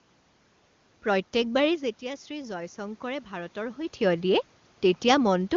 প্ৰত্যেকবাৰেই যেতিয়া শ্ৰী জয়শংকৰে ভাৰতৰ হৈ থিয় দিয়ে, তেতিয়া মনটো